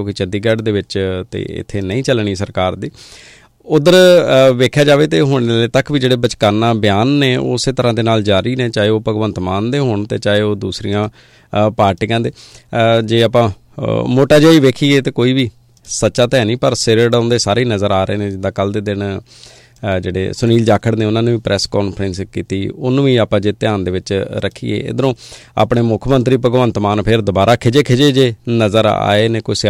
ਕਿਉਂਕਿ ਚੰਡੀਗੜ੍ਹ ਦੇ ਵਿੱਚ ਤੇ ਇੱਥੇ ਨਹੀਂ ਚੱਲਣੀ ਸਰਕਾਰ ਦੀ ਉਧਰ ਵੇਖਿਆ ਜਾਵੇ ਤੇ ਹੁਣ ਤੱਕ ਵੀ ਜਿਹੜੇ ਬਚਕਾਨਾ ਬਿਆਨ ਨੇ ਉਸੇ ਤਰ੍ਹਾਂ ਦੇ ਨਾਲ ਜਾਰੀ ਨੇ ਚਾਹੇ ਉਹ ਭਗਵੰਤ ਮਾਨ ਦੇ ਹੋਣ ਤੇ ਚਾਹੇ ਉਹ ਦੂਸਰੀਆਂ ਪਾਰਟੀਆਂ ਦੇ ਜੇ ਆਪਾਂ ਮੋਟਾ ਜਿਹਾ ਹੀ ਵੇਖੀਏ ਤੇ ਕੋਈ ਵੀ ਸੱਚਾ ਤਾਂ ਹੈ ਨਹੀਂ ਪਰ ਸਿਰੇ ਡਾਉਂਦੇ ਸਾਰੇ ਨਜ਼ਰ ਆ ਰਹੇ ਨੇ ਜਿੱਦਾਂ ਕੱਲ ਦੇ ਦਿਨ ਜਿਹੜੇ ਸੁਨੀਲ ਜਾਖੜ ਨੇ ਉਹਨਾਂ ਨੇ ਵੀ ਪ੍ਰੈਸ ਕਾਨਫਰੰਸ ਕੀਤੀ ਉਹਨੂੰ ਵੀ ਆਪਾਂ ਜੇ ਧਿਆਨ ਦੇ ਵਿੱਚ ਰੱਖੀਏ ਇਧਰੋਂ ਆਪਣੇ ਮੁੱਖ ਮੰਤਰੀ ਭਗਵੰਤ ਮਾਨ ਫਿਰ ਦੁਬਾਰਾ ਖਿਜੇ ਖਿਜੇ ਜੇ ਨਜ਼ਰ ਆਏ ਨੇ ਕੋਈ